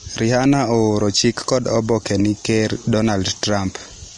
Rihanna ooro chik kod oboke ne ker Donald Trump.